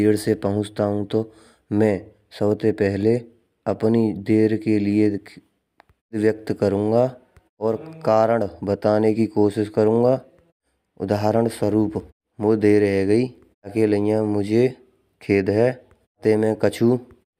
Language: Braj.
देर से पहुँचता हूँ तो मैं सबसे पहले अपनी देर के लिए खेद व्यक्त करूँगा, और कारण बताने की कोशिश करूँगा। उदाहरण स्वरूप मय देर ह गई वाके लिए मुझे खेद है, ते मा कछु